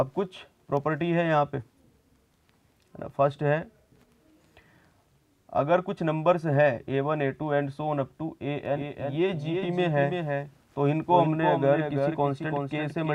अब कुछ प्रॉपर्टी है यहाँ पे है ना फर्स्ट है अगर कुछ नंबर्स है A one A two and so on up to A N ये जी पी में है तो इनको हमने अगर किसी कांस्टेंट के से